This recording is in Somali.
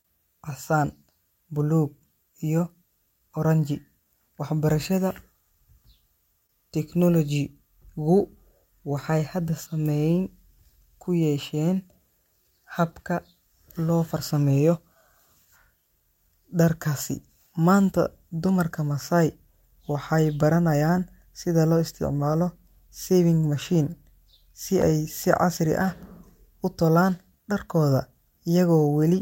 casaan, buluug iyo oranji. Waxbarashada iyo technology-gu waxay hadda saameyn ku yeesheen habka loo farsameeyo dharkaasi. Maanta, dumarka Masai waxay baranayaan sida loo isticmaalo sewing machines si ay si casri ah u tolaan dharkooda, iyagoo weli